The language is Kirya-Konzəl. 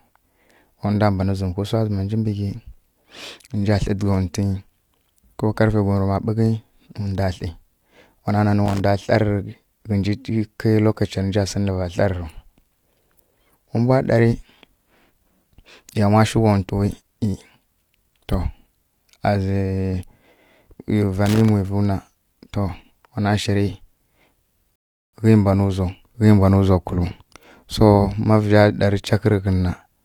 ma wda zǝmuwhu wsa zǝmanji mbi ghi nja tlǝ dzǝghantwi ko karfe gwumrǝmaɓughi nǝ dwa tli wana nan wa dwa tlari ghǝji kai lokaciyar nja siniva tlarǝ rǝ ɓo ma mbwa ɗari yamwa shi gwhatwu wi e, to azii vaani mwi vuna to wana shiri ghie mbanǝ wzau ghie mbanǝ wza kullǝu so ma vǝzjarǝ ɗarǝ chak rǝ ghen na.